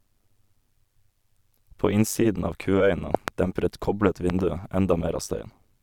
På innsiden av kuøynene demper et koblet vindu enda mer av støyen.